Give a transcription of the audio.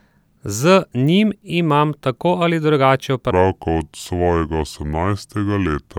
Z njim imam tako ali drugače opravka od svojega osemnajstega leta.